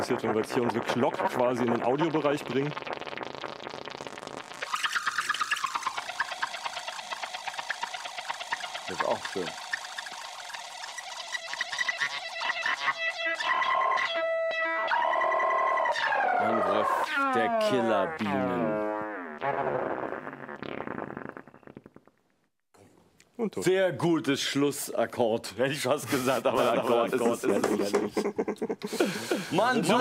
passiert, wenn wir jetzt hier unsere Glock quasi in den Audiobereich bringen. Schön. Angriff der Killerbienen. Und tot. Sehr gutes Schlussakkord, hätte ich fast gesagt, aber der Akkord ist es ja nicht. Mann,